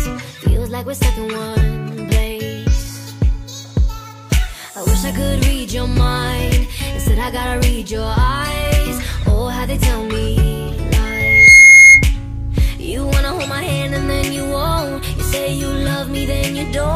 Feels like we're stuck in one place. I wish I could read your mind. Instead, I gotta read your eyes. my hand and then you won't. You say you love me, then you don't.